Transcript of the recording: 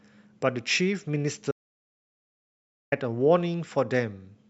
but the chief minister had a warning for them